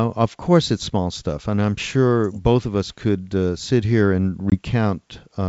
know, of course it's small stuff. And I'm sure both of us could uh, sit here and recount.